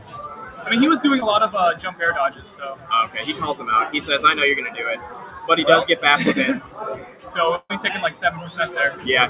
I mean, he was doing a lot of uh, jump air dodges, so. Okay, he calls him out. He says, I know you're going to do it. But he does get back within. so only taking like 7% there. Yeah,